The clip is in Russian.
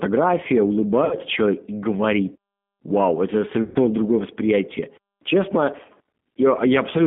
фотография, улыбается человек и говорит. Вау, это совершенно другое восприятие. Честно, я, я абсолютно